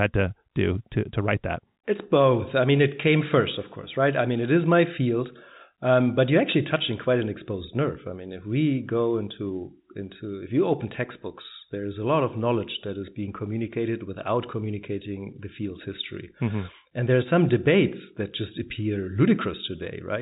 had to do to to write that? It's both. I mean, it came first, of course, right? I mean, it is my field, um, but you're actually touching quite an exposed nerve. I mean, if we go into into if you open textbooks, there is a lot of knowledge that is being communicated without communicating the field's history, mm-hmm. and there are some debates that just appear ludicrous today, right?